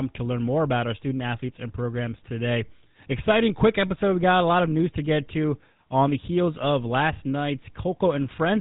to learn more about our student athletes and programs today. Exciting, quick episode. We got a lot of news to get to on the heels of last night's Kolko and Friends